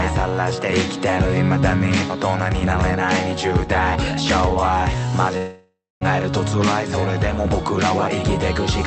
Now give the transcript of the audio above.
さらして生きてる未だに大人になれない20代昭和真えると辛いそれでも僕らは生きてくし